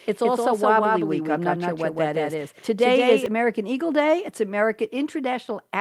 It's also Wobbly Week. I'm not sure what that is. Today is American Eagle Day. It's American International